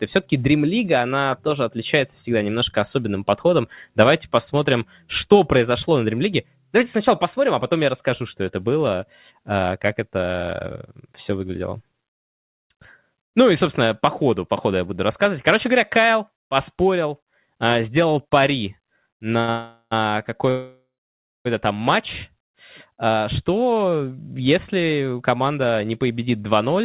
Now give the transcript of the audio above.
И все-таки Dream League, она тоже отличается всегда немножко особенным подходом. Давайте посмотрим, что произошло на Dream League Давайте сначала посмотрим, а потом я расскажу, что это было, а, как это э, все выглядело. Ну и, собственно, по ходу, по ходу я буду рассказывать. Короче говоря, Кайл поспорил, а, сделал пари на какой-то там матч, а, что если команда не победит 2-0